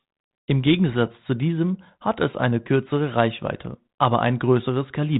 Im Gegensatz zu diesem hat es eine kürzere Reichweite, aber ein größeres